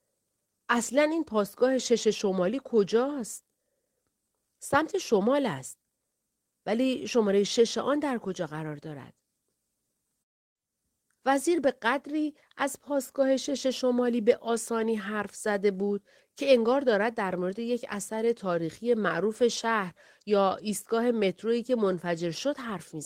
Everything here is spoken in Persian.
اصلا این پاسگاه شش شمالی کجاست؟ سمت شمال است. ولی شماره شش آن در کجا قرار دارد؟ وزیر به قدری از پاسگاه شش شمالی به آسانی حرف زده بود که انگار دارد در مورد یک اثر تاریخی معروف شهر یا ایستگاه مترویی که منفجر شد حرف